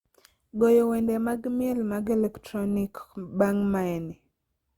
goyo wende mag miel mag elektronik bang' maeni